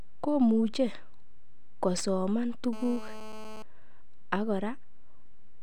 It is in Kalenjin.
komuche kosoman tuguk, ak kora